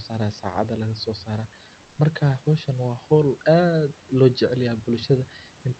waa howl aad loo jecel yahay,